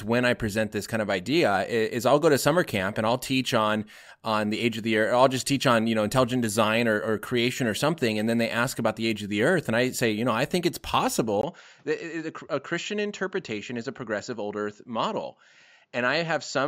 when I present this kind of idea. Is I'll go to summer camp and I'll teach on on the age of the earth. I'll just teach on you know intelligent design or, or, creation or something, and then they ask about the age of the earth, and I say you know I think it's possible that a, uh, a Christian interpretation is a progressive old earth model. And I have some